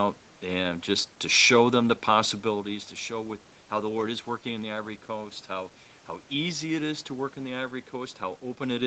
out and just to show them the possibilities, to show what how the Lord is working in the Ivory Coast, how how easy it is to work in the Ivory Coast, how open it